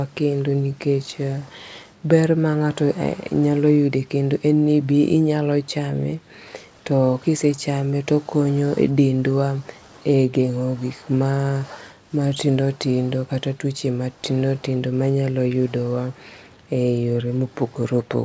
kendo nikech ber ma nga'to nyalo yudo en ni be inyalo chame to kisechame to okonyo e dendwa e gengo' gik matindo tindo kata twoche matindo tindo manyalo yudowa e yore mopogore